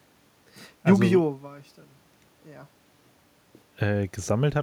Also, Yu-Gi-Oh! war ich dann. Ja. Äh, gesammelt